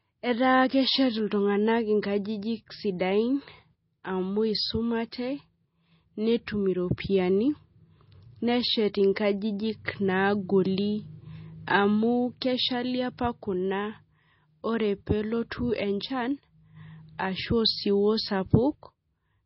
etaa keshet iltung'anak inkajijik sidain amu eisumate netum iropiyiani neshet inkajiji naagoli amu keshali apa kuna ore leelotu osiwuo